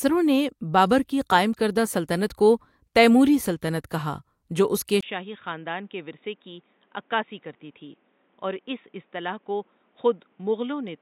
عصروں نے بابر کی قائم کردہ سلطنت کو تیموری سلطنت کہا، جو اس کے شاہی خاندان کے ورثے کی عکاسی کرتی تھی، اور اس اصطلاح کو خود مغلوں نے